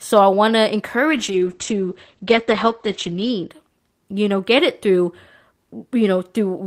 So I want to encourage you to get the help that you need. You know, get it through you know, through